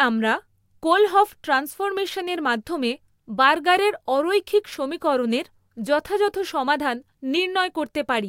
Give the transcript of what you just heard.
আমরা Cole Hopf ট্রান্সফরমেশনের মাধ্যমে বার্গারের অরৈখিক সমীকরণের যথাযথ সমাধান নির্ণয় করতে পারি।